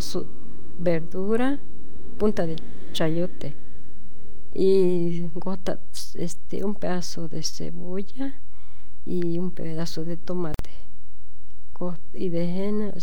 verdura, punta de chayote y nkojta't este un pedazo de cebolla y un pedazo de tomate, koj y tejenä